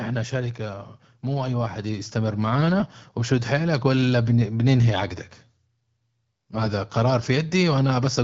احنا شركه مو اي واحد يستمر معانا وشد حيلك ولا بننهي عقدك هذا قرار في يدي وانا بس